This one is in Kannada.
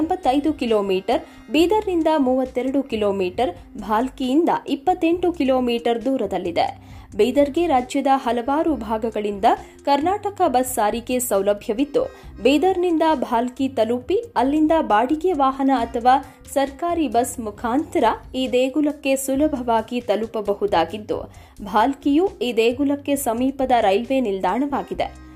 ಎಂಬತ್ತೈದು ಕಿಲೋಮೀಟರ್ ಬೀದರ್ನಿಂದ ಮೂವತ್ತೆರಡು ಕಿಲೋಮೀಟರ್ ಭಾಲ್ಕಿಯಿಂದ ಇಪ್ಪತ್ತೆಂಟು ಕಿಲೋಮೀಟರ್ ದೂರದಲ್ಲಿದೆ ಬೀದರ್ಗೆ ರಾಜ್ಯದ ಹಲವಾರು ಭಾಗಗಳಿಂದ ಕರ್ನಾಟಕ ಬಸ್ ಸಾರಿಗೆ ಸೌಲಭ್ಯವಿದ್ದು ಬೀದರ್ನಿಂದ ಭಾಲ್ಕಿ ತಲುಪಿ ಅಲ್ಲಿಂದ ಬಾಡಿಗೆ ವಾಹನ ಅಥವಾ ಸರ್ಕಾರಿ ಬಸ್ ಮುಖಾಂತರ ಈ ದೇಗುಲಕ್ಕೆ ಸುಲಭವಾಗಿ ತಲುಪಬಹುದಾಗಿದ್ದು ಭಾಲ್ಕಿಯು ಈ ದೇಗುಲಕ್ಕೆ ಸಮೀಪದ ರೈಲ್ವೆ ನಿಲ್ದಾಣವಾಗಿದೆ